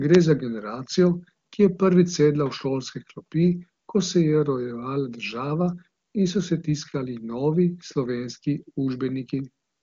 Gre za generacijo, ki je prvič sedala v šolske klopi, ko se je rojevala država in so se tiskali novi, slovenski učbeniki.